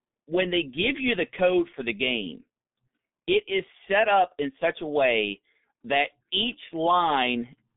when they give you the code for the game, it is set up in such a way that each line